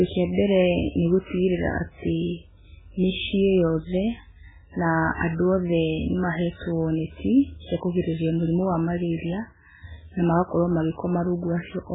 kĩa mbere nĩ gũtigĩrĩra atĩ mĩciĩ yothe na andũ othe nĩmahetwo neti cia kũrigĩrĩria mũrimũ wa marĩria na magakorwa magĩkoma rũngu wacio